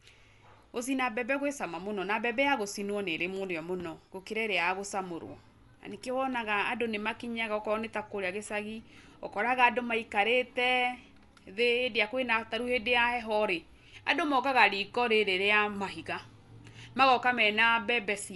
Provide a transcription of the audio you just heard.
Gũcina mbembe gwĩ cama mũno na mbembe ya gũcinwo nĩrĩ mũrĩo mũno gũkĩra ĩrĩa ya gũcamũrwo, na nĩkĩo wonaga andũ nĩ makinyaga okorwo nĩ takũrĩa gĩcagi, ũkoraga andũ maikarĩte thĩ hĩndĩ ĩrĩa kwĩna, tarĩu hĩndĩ ya heho rĩ, andũ mokaga riko rĩrĩ rĩa mahiga, magoka mena mbembe